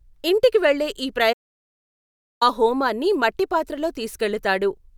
ఇంటికి వెళ్ళే ఈ ప్రయాణంలో ఆ హోమాన్ని మట్టి పాత్రలో తీసుకెళతాడు.